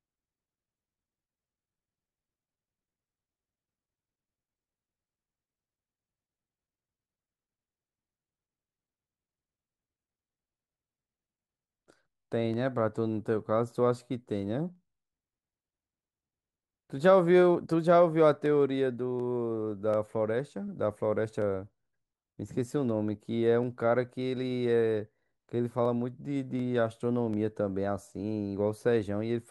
Tem, né? Pra tu, no teu caso, tu acha que tem, né? Tu já ouviu, tu já ouviu a teoria do, da floresta? Da floresta. me esqueci o nome, que é um cara que ele é, que ele fala muito de, de astronomia também, assim, igual o Sejão, e ele